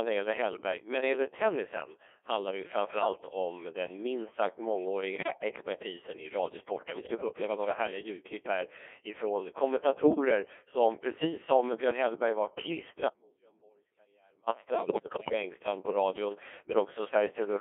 när det gäller Hellberg. Men när det gäller tennisen handlar det ju framförallt om den minst sagt mångåriga expertisen i Radiosporten. Vi ska få uppleva några härliga ljudklipp här ifrån kommentatorer som precis som Björn Hellberg var klistrad Mats Strandberg och Tommy Engstrand på radion, men också Sveriges Sveriges